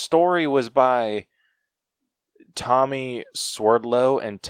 story was by Tommy Swerdlow and